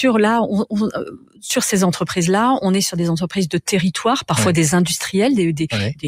sûr. Là, on, euh, sur ces entreprises-là, on est sur des entreprises de territoire, parfois des industriels, des, des,